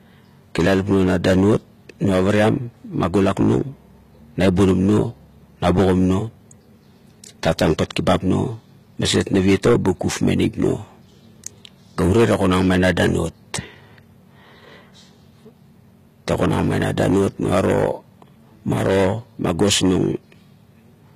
kilalap nuo na danuot nuavariam ma gulaknung na ibunim nuo na bogom nuo, tatang pat kibap nuo maset naviet o ba kufkufmeng neip nuo ga urie tegonang me na danuot tegonang me na danuot nuaro maro magosnung